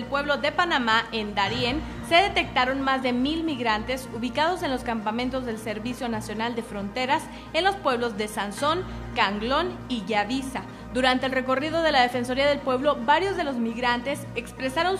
Pueblo de Panamá en Darién, se detectaron más de mil migrantes ubicados en los campamentos del Servicio Nacional de Fronteras en los pueblos de Sansón, Canglón y Yavisa, durante el recorrido de la Defensoría del Pueblo, varios de los migrantes expresaron